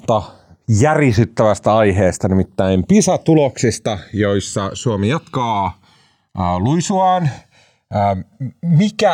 järisyttävästä aiheesta, nimittäin PISA-tuloksista, joissa Suomi jatkaa äh, luisuaan. Äh, mikä